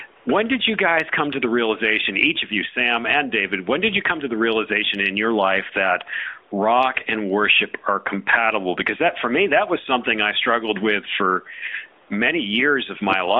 When did you guys come to the realization, each of you, Sam and David, when did you come to the realization in your life that rock and worship are compatible? Because that, for me, that was something I struggled with for many years of my